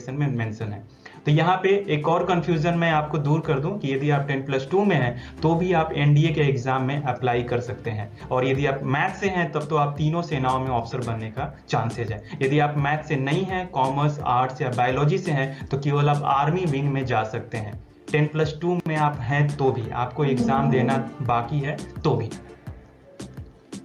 में मैंसन है तो यहाँ पे एक और कंफ्यूजन मैं आपको दूर कर दूं कि यदि आप टेन प्लस टू में हैं तो भी आप एनडीए के एग्जाम में अप्लाई कर सकते हैं और यदि आप मैथ से हैं तब तो आप तीनों सेनाओं में ऑफिसर बनने का चांसेज है यदि आप मैथ से नहीं हैं कॉमर्स आर्ट्स या बायोलॉजी से हैं तो केवल आप आर्मी विंग में जा सकते हैं टेन प्लस टू में आप हैं तो भी आपको एग्जाम देना बाकी है तो भी